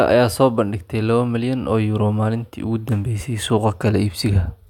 ayaa soo bandhigtay 2 milyan oo euro maalintii ugu dambeysay suuqa kala iibsiga.